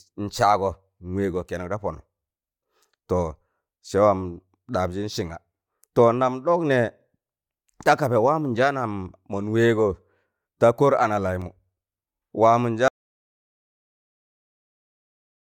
n saagọ n wẹẹgọ kẹnụk da pọnọ to sẹ waam ɗabjịn sịnga to nam ɗọk nẹẹ takaba waam njanam mọn wẹẹgọ ta kọr ana laịmụ waam njaan